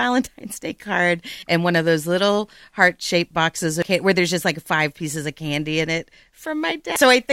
valentine's day card and one of those little heart-shaped boxes of candy where there's just like five pieces of candy in it from my dad so i think